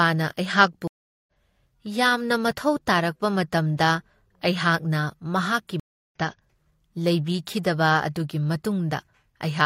ꯑꯩꯍꯥꯛꯄꯨ ꯌꯥꯝꯅ ꯃꯊꯧ ꯇꯥꯔꯛꯄ ꯃꯇꯝꯗ ꯑꯩꯍꯥꯛꯅ ꯃꯍꯥꯛꯀꯤ ꯂꯩꯕꯤꯈꯤꯗꯕ ꯑꯗꯨꯒꯤ ꯃꯇꯨꯡꯗ ꯑꯩꯍꯥꯛ